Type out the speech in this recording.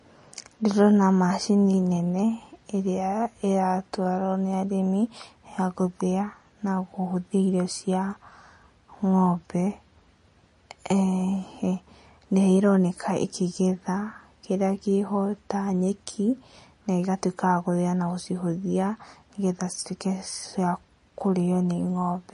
Ndĩrona macini nene ĩrĩa ĩratwarwo nĩ arĩmi, ya gũthĩa na kũhũthia irio cia ng'ombe, nĩ ĩroneka ĩkĩgetha kĩrĩa kĩho ta nyeki, na ĩgatuĩka ya gũthĩa na gũcihũthia nĩgetha cituĩke cia kũrĩo nĩ ng'ombe.